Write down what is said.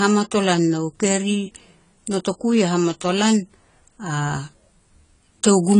hamatolan nou, ke ri notoku ya hamatolan a tou